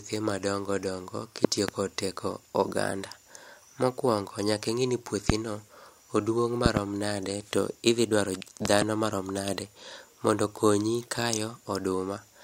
madongo dongo kitiyo kod teko oganda. Mokuongo nyaka ing'e ni puothino oduong' marom nade to idhi dwaro dhano marom nade mondo okonyi kayo oduma.